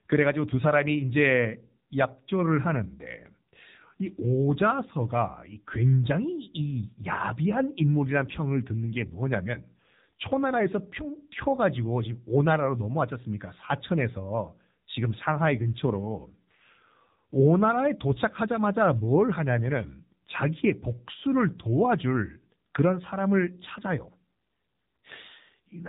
그래가지고 두 사람이 이제 약조를 하는데 이 오자서가 굉장히 이 야비한 인물이란 평을 듣는 게 뭐냐면 초나라에서 평 튀어가지고 지금 오나라로 넘어왔잖습니까? 사천에서 지금 상하이 근처로 오나라에 도착하자마자 뭘 하냐면은 자기의 복수를 도와줄 그런 사람을 찾아요. 이